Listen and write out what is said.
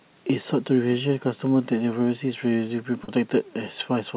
IT sought to reassure customers that their privacy is being protected as far as